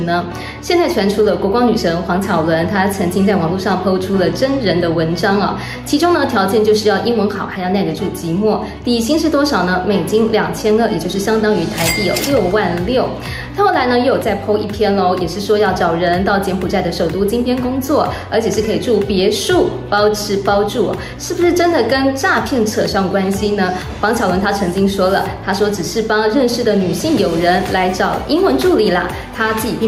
呢？现在传出了国光女神黄巧伦，她曾经在网络上抛出了真人的文章啊，其中呢条件就是要英文好，还要耐得住寂寞，底薪是多少呢？美金两千二，也就是相当于台币有六万六。后来呢又有再抛一篇喽，也是说要找人到柬埔寨的首都金边工作，而且是可以住别墅、包吃包住，是不是真的跟诈骗扯上关系呢？黄巧伦她曾经说了，她说只是帮。认识的女性友人来找英文助理啦，她自己并